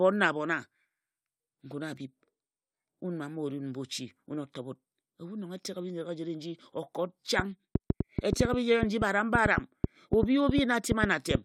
abhon na a-bon na abhon-a?n gun a bhip. wun mma. mma o ri wun mbaochi wun o tob wut. ebhu nong etek ejire nji. okot chang. etek-i-bindeghe nji baram baram. obhi obhi na tima na atem.